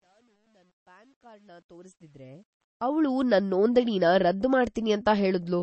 ನಾನು ನನ್ ಪ್ಯಾನ್‌ಕಾರ್ಡ್‌ನ ತೋರಿಸ್ದಿದ್ರೆ, ಅವ್ಳು ನನ್ ನೋಂದಣಿನ ರದ್ದು ಮಾಡ್ತೀನಿ ಅಂತ ಹೇಳುದ್ಳು.